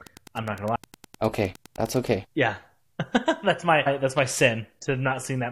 I'm not gonna lie, Okay, that's okay. Yeah, that's my my that's my sin to have not seen that